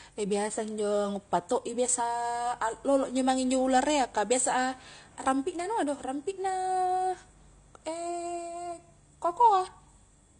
biasa injo nguppa to i biasa aklolo injo mange ulara iya ka biasa a rampikna anua do rampikna kokoa